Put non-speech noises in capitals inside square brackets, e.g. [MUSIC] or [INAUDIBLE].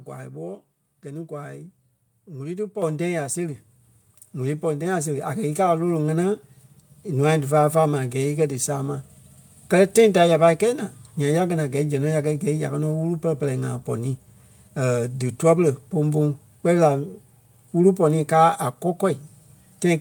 kwa ɓóɔɔ gɛ ni kwaa ŋ̀úrui tí pɔŋ tãi a séri. ŋ̀úrui pɔŋ tãi a séri a kɛ̀ í kaa a lôloŋ ŋánaa ǹûai dífa fáa ma a gɛɛ íkɛ dí sâmai. Kɛ́lɛ tãi da ya pâi kɛ̂i naa nyaŋ ya kɛ̀ naa gɛi zɛŋ nɔ ya kɛ̀ kɛi ya kɛ nɔ wúru pɛlɛ-pɛlɛ ŋai pɔŋ ni [HESITATION] dí dûai pere póŋ-poŋ kpɛɛ fêi la wúru pɔnii kaa a kɔ-kɔ̂i. Tâi